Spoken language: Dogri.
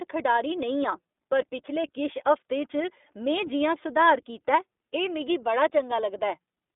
खढारी नेईं आं, पर पिछले किश हफ्तें च में जि'यां सधार कीता ऐ, एह् मिगी बड़ा चंगा लगदा ऐ।